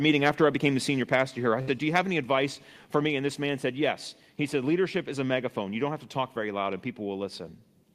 meeting after I became the senior pastor here. I said, Do you have any advice for me? And this man said, Yes. He said, Leadership is a megaphone. You don't have to talk very loud and people will listen.